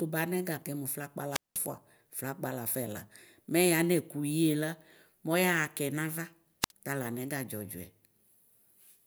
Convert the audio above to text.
banɛga kɛmʋ fra akpalafɛfʋa fra akpalafa ɛla mɛ yanɛkʋyi yela yaxahɛ nava tala nɛga dzɔdzɔ.